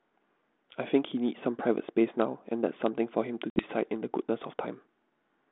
I think he needs some private space now and that's something for him to decide in the goodness of time